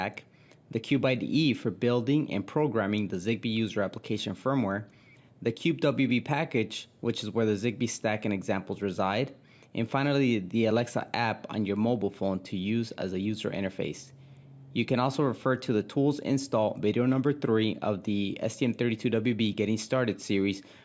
the Cube IDE for building and programming the Zigbee user application firmware, the Cube WB package, which is where the Zigbee stack and examples reside, and finally the Alexa app on your mobile phone to use as a user interface. You can also refer to the tools install video number three of the STM32WB Getting Started series